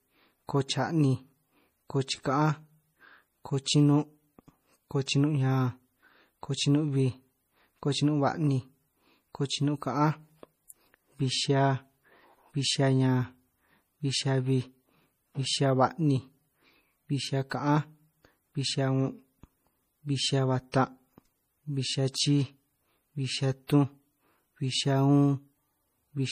ko cha'ninj, ko chica'anj, ko chinun', ko chinun' ñan, ko chinun bij, ko chinun' ba'ninj, ko chinun' ka'anj, bij xihia, bij xihia ñan, bij xihia bij, bij xihia ba'ninj, bij xihia ka'anj, bi xihia un'un', bij xihia batan', bij xihia chij, bin xihia tunj, bij xihia un, bi